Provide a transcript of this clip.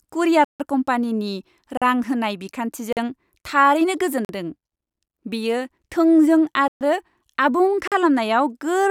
कुरियार कम्पानिनि रां होनाय बिखान्थिजों थारैनो गोजोनदों। बेयो थोंजों आरो आबुं खालामनायाव